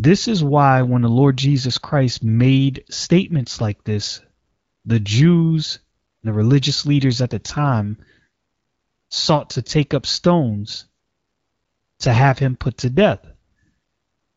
This is why when the Lord Jesus Christ made statements like this, the Jews and the religious leaders at the time sought to take up stones to have him put to death.